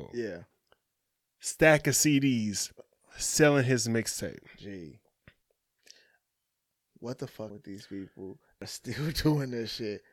Yeah. Stack of CDs selling his mixtape. Gee what the fuck with these people are still doing this shit?